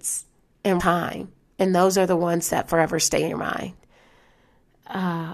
in time, and those are the ones that forever stay in your mind. Uh,